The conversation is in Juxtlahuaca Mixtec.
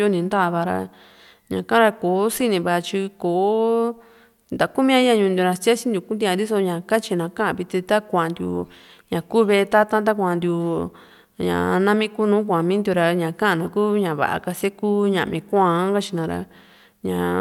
yo ni ntáva ra ñaka ra kosini va´a tyi kò´o ntakumia yaa ñuu ntiu ra ña siasíntiu kunti´a riso ña katyina ka´an viti ta kua´ntiu ñaku ve´e tata´n takuantiu ñaa nami kunu kuamintiu ra ka´na kuu ña va´a kase kuu ñami kua´n ha katyina ra ñaa